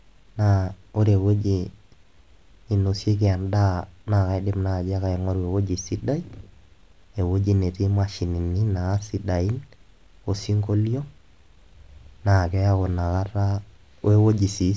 naa ore ewueji ninosieki endaa naa kaidim naji ake aingoru ewueji sidai , ewueji netii imashinini naa sidain osinkolio naa keyau inakata we weuji sii